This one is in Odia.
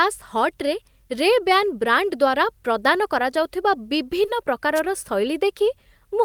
ସନ୍‌ଗ୍ଲାସ୍‌ହଟ୍‌ରେ ରେବ୍ୟାନ୍ ବ୍ରାଣ୍ଡ ଦ୍ୱାରା ପ୍ରଦାନ କରାଯାଉଥିବା ବିଭିନ୍ନ ପ୍ରକାରର ଶୈଳୀ ଦେଖି ମୁଁ